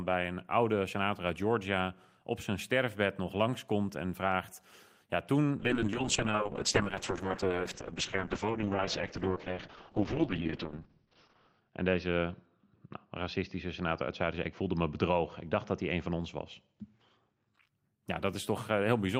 bij een oude senator uit Georgia op zijn sterfbed nog langskomt en vraagt... Ja, toen Lyndon Johnson nou het stemrecht voor zwarte heeft beschermd, de Voting Rights Act erdoor kreeg, hoe voelde je je toen? En deze nou, racistische senator uit Zuiden zei, ik voelde me bedrogen. Ik dacht dat hij een van ons was. Ja, dat is toch eh, heel bijzonder,